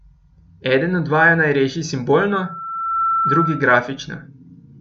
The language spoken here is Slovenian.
Eden od vaju naj reši simbolno, drugi grafično.